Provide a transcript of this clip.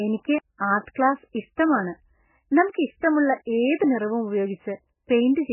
എനിക്ക് art class ഇഷ്ടമാണ്. നമുക്ക് ഇഷ്ടമുള്ള ഏത് നിറവും ഉപയോഗിച്ച് പെയിന്‍റ്